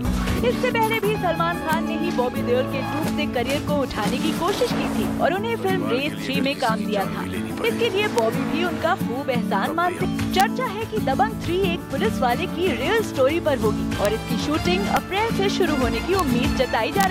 इससे पहले भी सलमान खान ने ही बॉबी देओल के ऐसी करियर को उठाने की कोशिश की थी और उन्हें फिल्म रेस थ्री में काम दिया था इसके लिए बॉबी भी उनका खूब एहसान मानते चर्चा है कि दबंग थ्री एक पुलिस वाले की रियल स्टोरी पर होगी और इसकी शूटिंग अप्रैल से शुरू होने की उम्मीद जताई जा